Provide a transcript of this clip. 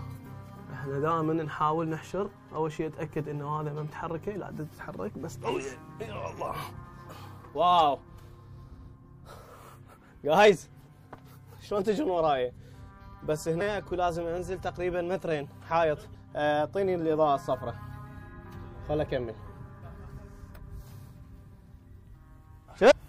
احنا دائما نحاول نحشر اول شيء اتاكد انه هذا ما متحركه لا تتحرك بس طويل يا الله واو جايز شلون تجون وراي بس هنا أنا اكو لازم انزل تقريبا مترين حائط آه، اعطيني الاضاءه الصفراء خل اكمل شد